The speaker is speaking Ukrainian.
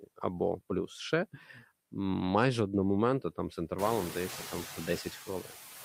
або плюс ще майже одного моменту, там з інтервалом, здається, там в 10 хвилин.